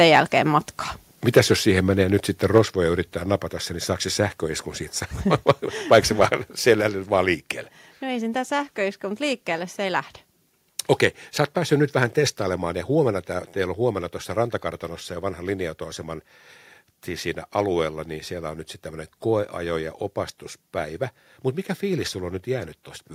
sen jälkeen matkaa. Mitäs jos siihen menee nyt sitten rosvoja yrittää napata sen, niin saako se sähköiskun siitä, vaikka se vaan selälle vaan liikkeelle? No ei sitä sähköiskua, mutta liikkeelle se ei lähde. Okei, sä oot päässyt nyt vähän testailemaan ja huomenna, teillä on huomenna tuossa Rantakartanossa ja vanhan linja-autoaseman tehtiin siinä alueella, niin siellä on nyt sitten tämmöinen koeajo ja opastuspäivä. Mutta mikä fiilis sulla on nyt jäänyt tuosta